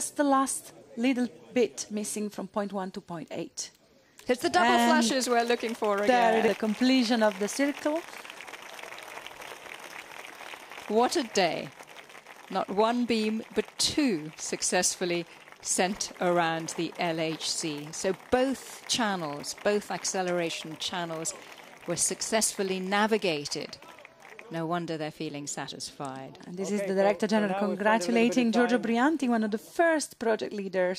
just the last little bit missing from point 1 to point 8. It's the double and flashes we're looking for again. There it the completion of the circle. What a day. Not one beam, but two successfully sent around the LHC. So both channels, both acceleration channels were successfully navigated. No wonder they're feeling satisfied. And this okay, is the Director General congratulating Giorgio Brianti, one of the first project leaders